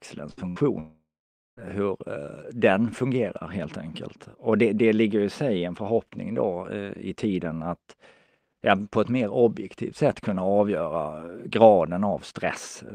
funktion hur eh, den fungerar helt enkelt. Och det, det ligger i sig en förhoppning då eh, i tiden att ja, på ett mer objektivt sätt kunna avgöra graden av stress